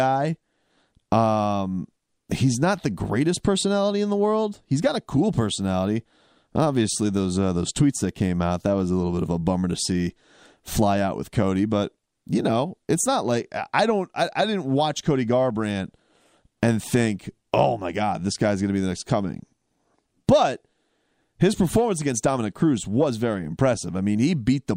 guy. Um, he's not the greatest personality in the world. He's got a cool personality. Obviously, those uh, those tweets that came out that was a little bit of a bummer to see fly out with Cody. But you know, it's not like I don't I, I didn't watch Cody Garbrandt and think, oh my god, this guy's gonna be the next coming. But his performance against Dominick Cruz was very impressive. I mean, he beat the